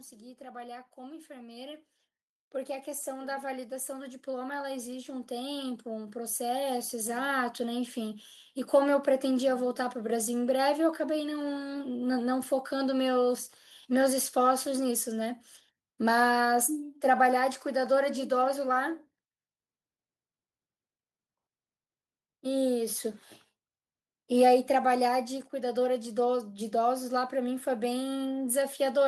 consegui trabalhar como enfermeira Porque a questão da validação do diploma, ela exige um tempo, um processo exato, né? Enfim. E como eu pretendia voltar para o Brasil em breve, eu acabei não, não, não focando meus, meus esforços nisso, né? Mas Sim. trabalhar de cuidadora de idoso lá, isso. E aí trabalhar de cuidadora de idoso, de idosos lá para mim foi bem desafiador,